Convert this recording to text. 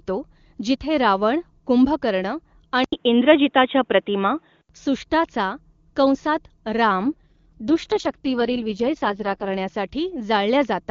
येतो, जिथे रावण, कुंभकर्ण आणि इंद्रजिताच्या प्रतिमा, सुष्टाचा कंसात राम दुष्ट शक्तीवरील विजय साजरा करण्यासाठी जाळल्या